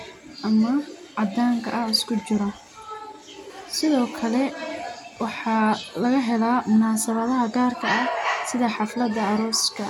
gaduudka waaxa laga helaa xafladaha arooska.